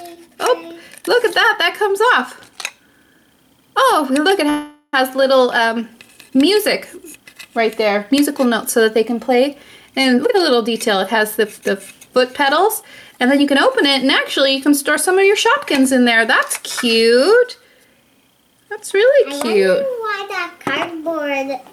Oh, Look at that, that comes off. Oh, look, it has little um, music right there, musical notes so that they can play. And look at the little detail, it has the, the foot pedals. And then you can open it and actually you can store some of your Shopkins in there. That's cute. That's really cute. I why that cardboard